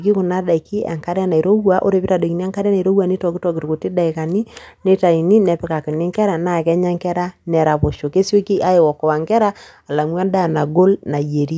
kuna daiki enkare nairowua, ore piitadoikini enkare nairowua nitokitok irkuti daikani nitayuni nepikakini nkera naake enya nkera neraposho. Kesioki aiokoa nkera alang'u endaa nagol nayieri